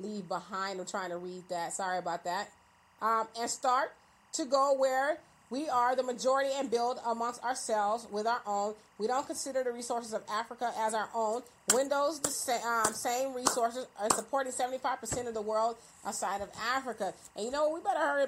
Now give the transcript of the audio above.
leave behind? I'm trying to read that. Sorry about that. Um, and start to go where we are the majority and build amongst ourselves with our own. We don't consider the resources of Africa as our own. Windows, the sa- um, same resources, are supporting 75% of the world outside of Africa. And you know We better hurry